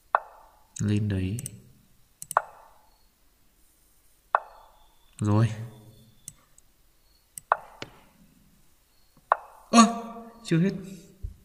lên đấy rồi ơ à, chưa hết